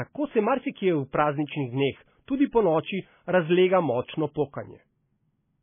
Tako se marsikje v prazničnih dneh, tudi ponoči, razlega močno pokanje.